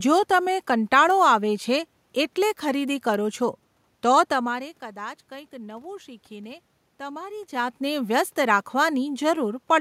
જો તમે કંટાળો આવે છે એટલે ખરીદી કરો છો, તો તમારે કદાચ કંઈક નવું શીખીને તમારી જાતને વ્યસ્ત રાખવાની જરૂર